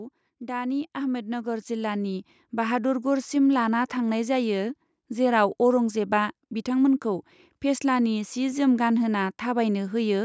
दानि आहमदनगर जिल्लानि बाहादुरगढ़सिम लाना थांनाय जायो, जेराव औरंजेबआ बिथांमोनखौ फेस्लानि सि जोम गानहोना थाबायनो होयो